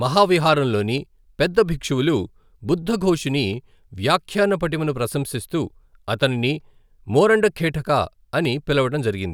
మహావిహారంలోని పెద్ద బిక్షువులు బుద్ధఘోషుని వ్యాఖ్యాన పటిమను ప్రశంసిస్తూ అతనిని మోరండఖేటకా అని పిలవడం జరిగింది.